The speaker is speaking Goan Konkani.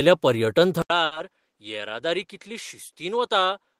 पर्यटन थळार येरादारी कितली शिस्तीन वता तें पळोवन